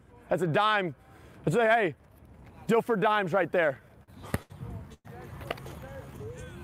That's a dime. i like, say, hey, deal for dimes right there.